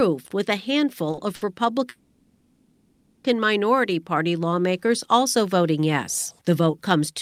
approved, with a handful of Republican minority party lawmakers also voting yes. The vote comes